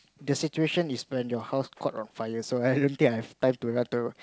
the situation is when your house caught on fire so I don't think I have time to run to